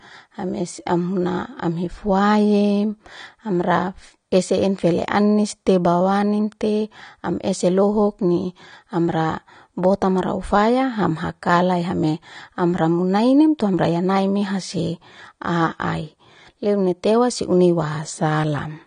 am ese am huna am hefwaim amraf ese'en fele anis te ba wanin te am ese lohok ni amra botama rauf faya ham hakalai ha me amra munainem tu hamra yanaim me hase a ai leu nai tewa si uni wa salam